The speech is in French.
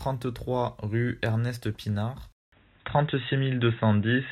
trente-trois rue Ernest Pinard, trente-six mille deux cent dix